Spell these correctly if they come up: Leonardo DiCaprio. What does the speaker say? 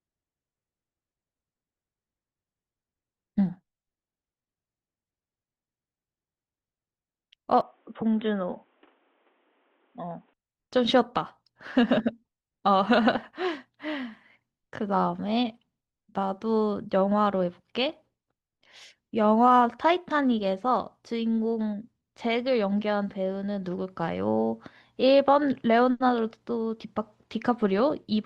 응. 어, 봉준호. 어. 좀 쉬웠다. 어. 그 다음에 나도 영화로 해볼게. 영화 타이타닉에서 주인공 잭을 연기한 배우는 누굴까요? 1번 레오나르도 디파, 디카프리오, 2번